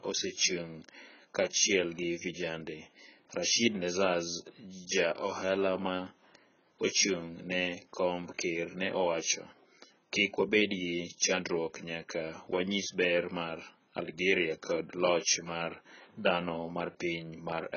osechung kanyachiel gi vijende. Rashid Nezzaz ja ohala ma ochung ne komb ker ne owacho. kik wabed gi chandruok nyaka wanyis ber mar Algeria koda loch mar dhano mar piny mar